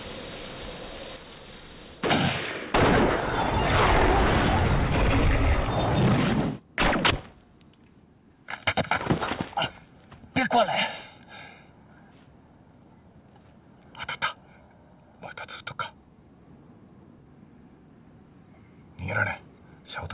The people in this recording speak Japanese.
别过来！小張